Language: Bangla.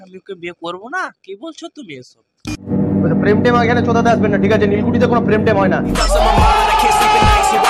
আমি ওকে বিয়ে করবো না কি বলছো তুমি এসব প্রেম টেম এখানে না ঠিক আছে কোনো প্রেম টেম হয় না